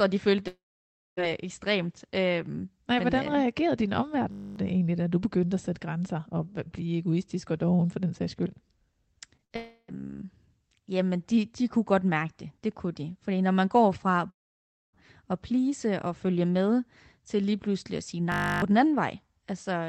de følte det øh, ekstremt. Øh, Nej, men, hvordan øh, reagerede din omverden det egentlig, da du begyndte at sætte grænser og blive egoistisk og doven for den sags skyld? Jamen, de, de kunne godt mærke det. Det kunne de. Fordi når man går fra at plise og følge med, til lige pludselig at sige nej gå den anden vej, altså,